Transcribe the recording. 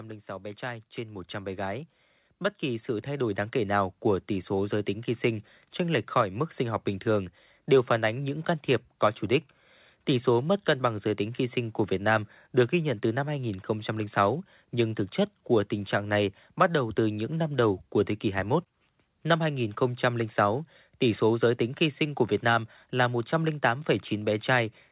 106 bé trai trên 100 bé gái. Bất kỳ sự thay đổi đáng kể nào của tỷ số giới tính khi sinh chênh lệch khỏi mức sinh học bình thường đều phản ánh những can thiệp có chủ đích. Tỷ số mất cân bằng giới tính khi sinh của Việt Nam được ghi nhận từ năm 2006, nhưng thực chất của tình trạng này bắt đầu từ những năm đầu của thế kỷ 21. Năm 2006, tỷ số giới tính khi sinh của Việt Nam là 108,9 bé trai,